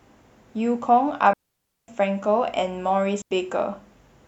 Eu Kong Frankel and Maurice Baker